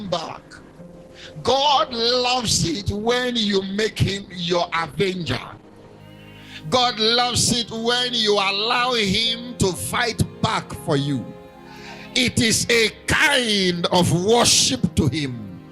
back. God loves it when you make Him your avenger. God loves it when you allow Him to fight back for you. It is a kind of worship to Him.